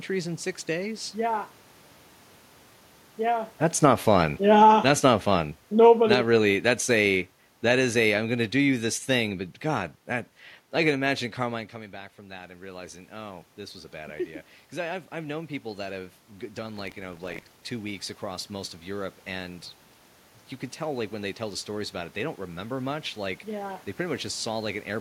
countries in six days? Yeah. Yeah. That's not fun. Yeah. That's not fun. Nobody. Not really. That's a. That is a. I'm going to do you this thing, but God, that I can imagine Carmine coming back from that and realizing, oh, this was a bad idea. Because I've I've known people that have done like you know like two weeks across most of Europe and you could tell like when they tell the stories about it, they don't remember much. Like yeah. they pretty much just saw like an